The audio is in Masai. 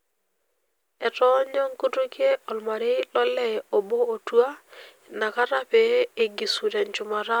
Etoonyo nkutukie olmarei lolee obo otua inakata pee eigisu tenchumata